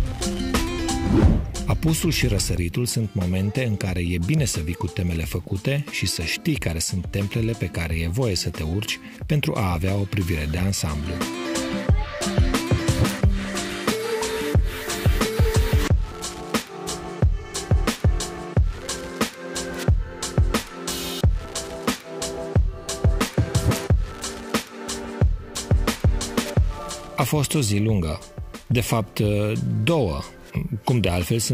Apusul și răsăritul sunt momente în care e bine să vii cu temele făcute și să știi care sunt templele pe care e voie să te urci pentru a avea o privire de ansamblu. A fost o zi lungă, de fapt două, cum de altfel sunt